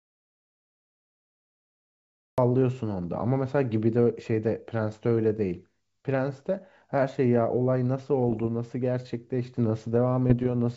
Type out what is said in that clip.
afallıyorsun onda. Ama mesela gibi de şeyde Prens'te öyle değil. Prens'te her şey ya olay nasıl oldu, nasıl gerçekleşti, nasıl devam ediyor, nasıl